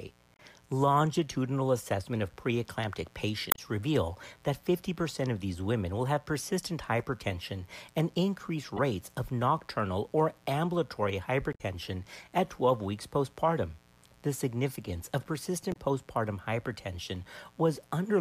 Longitudinal assessment of preeclamptic patients reveal that 50% of these women will have persistent hypertension and increased rates of nocturnal or ambulatory hypertension at 12 weeks postpartum the significance of persistent postpartum hypertension was